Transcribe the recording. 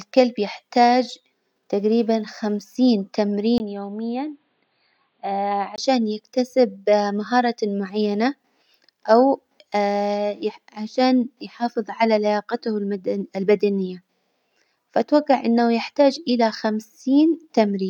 الكلب يحتاج تجريبا خمسين تمرين يوميا عشان يكتسب مهارة معينة أو عشان يحافظ على لياقته الب- البدنية، فأتوقع إنه يحتاج إلى خمسين تمرين.